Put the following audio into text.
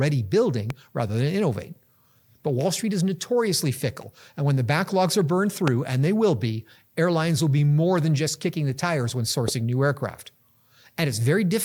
already building rather than innovate. But Wall Street is notoriously fickle, and when the backlogs are burned through, and they will be, airlines will be more than just kicking the tires when sourcing new aircraft. And it's very difficult